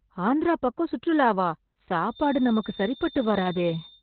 ஆந்திரா பக்கம் சுற்றுலாவா... சாப்பாடு நமக்கு சரிப்பட்டு வராதே...